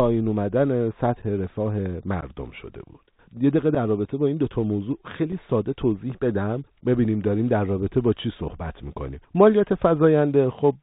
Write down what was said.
پایین اومدن سطح رفاه مردم شده بود یه دقیقه در رابطه با این دوتا موضوع خیلی ساده توضیح بدم ببینیم داریم در رابطه با چی صحبت میکنیم مالیات فزاینده خب